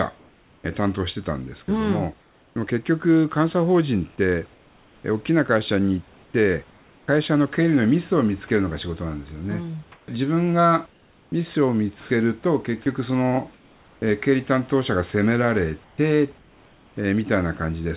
社、えー、担当してたんですけども、うん、でも結局、監査法人って、えー、大きな会社に行って、会社の経理のミスを見つけるのが仕事なんですよね。うん、自分がミスを見つけると、結局その、えー、経理担当者が責められて、えー、みたいな感じで、